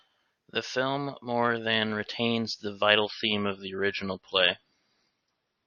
The film more than retains the vital theme of the original play.